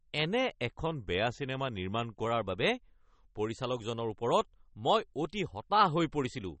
এনে এখন বেয়া চিনেমা নিৰ্মাণ কৰাৰ বাবে পৰিচালকজনৰ ওপৰত মই অতি হতাশ হৈ পৰিছিলোঁ।